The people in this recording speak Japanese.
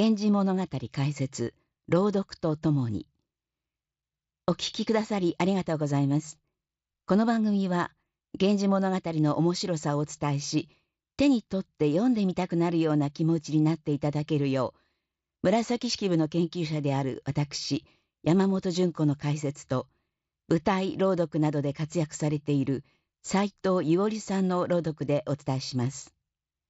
源氏物語解説朗読とともにお聞きくださりありがとうございますこの番組は源氏物語の面白さをお伝えし手に取って読んでみたくなるような気持ちになっていただけるよう紫式部の研究者である私山本純子の解説と舞台朗読などで活躍されている斎藤伊織さんの朗読でお伝えします